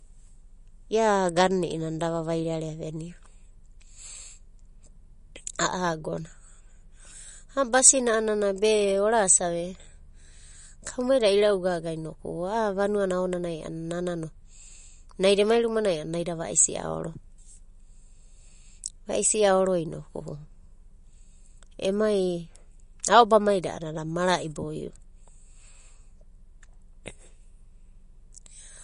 i'inana da vavairearea vena. A'a agonai a'a basi a'anana be orasave kaumaida ira'ugaga inoku a'a vanuana aonanai a'ana naida emai rumanai a'ana naida va'isi aoro. Vaisi aoro inoku emai, a'obamai da a'ana mara'i boio.